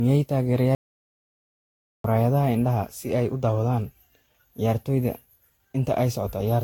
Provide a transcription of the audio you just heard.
Miyay taageerayaashu muraayadaha indhaha si ay u daawadaan ciyaartoyda inta ay socoto ciyaarta!